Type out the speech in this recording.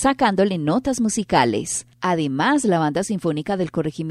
sacándole notas musicales. Además, la banda sinfónica del corregimiento